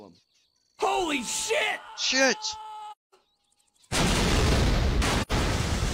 Holy shit! Shit!